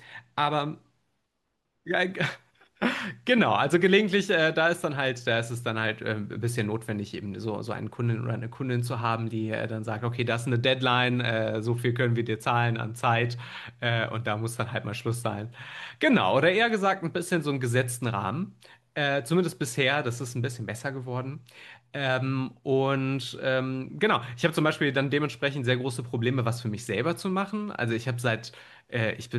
aber ja, Genau, also gelegentlich, äh, da ist dann halt, da ist es dann halt äh, ein bisschen notwendig, eben so, so einen Kunden oder eine Kundin zu haben, die äh, dann sagt, okay, das ist eine Deadline, äh, so viel können wir dir zahlen an Zeit äh, und da muss dann halt mal Schluss sein. Genau, oder eher gesagt, ein bisschen so einen gesetzten Rahmen. Äh, zumindest bisher, das ist ein bisschen besser geworden. Ähm, und ähm, genau, ich habe zum Beispiel dann dementsprechend sehr große Probleme, was für mich selber zu machen. Also ich habe seit, äh, ich bin